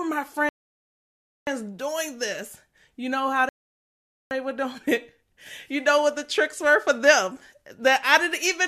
are my friends doing this? You know how they were doing it. You know what the tricks were for them that I didn't even